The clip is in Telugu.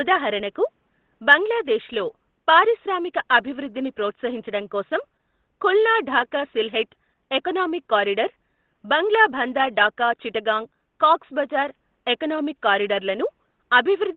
ఉదాహరణకు, బంగ్లాదేశ్ లో పారిశ్రామిక అభివృద్ధిని ప్రోత్సహించడం కోసం Khulna Dhaka Sylhet economic corridor, Banglabandha Dhaka Chittagong Cox's Bazar economic corridor లను అభివృద్ధి